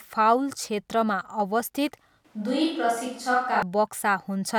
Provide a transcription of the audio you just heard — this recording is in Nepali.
फाउल क्षेत्रमा अवस्थित दुई प्रशिक्षकका बक्सा हुन्छन्।